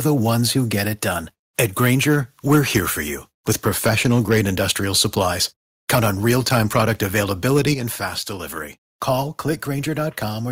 the ones who get it done. At Grainger, we're here for you with professional grade industrial supplies, count on real time product availability and fast delivery. Call clickgrainger.com or